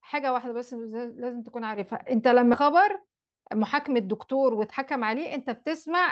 حاجه واحده بس لازم تكون عارفها انت لما خبر محاكمه دكتور واتحكم عليه انت بتسمع